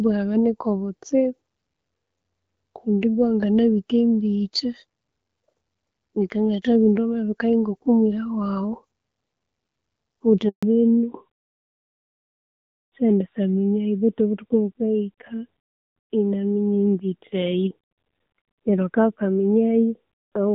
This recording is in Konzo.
ibwa ihabanika obutsibu kundi ibwa wanganabika embitha leka ngathabugha indi wamabika yuu ngwo'okwa mwira waghu ghuthi mbinu sendisa minya yuu beithu obuthuku bukaya hika inaminya embitha eyu. Neryu akabya akaminya yuu ahuu